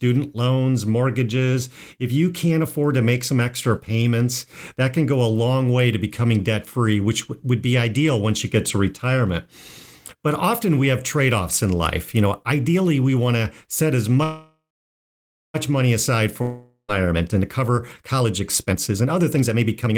student loans, mortgages. If you can't afford to make some extra payments, that can go a long way to becoming debt free, which would be ideal once you get to retirement. But often we have trade offs in life. You know, ideally, we want to set as much money aside for retirement and to cover college expenses and other things that may be coming